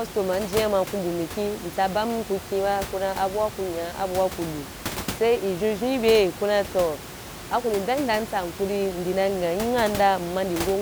“customer”jina ma ku mbu mikhi, ntsabam’ ku khi ba, ku dan, abu’wa ku nya’n, abu wa ku du – sai ivyon vyon ibe, ku dan toh, aku ndi dan yim dan ntsa hankuri nde na nya ngha dan, mma ndi